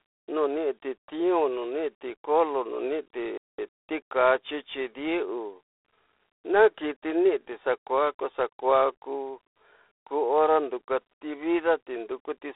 ñu niñiti tivu, ñu niñiti kolo, ñu niti ti kati, chi diñu ña kiti niñiti xakua ko xakua, ko ora ndokuti vida, ndokuti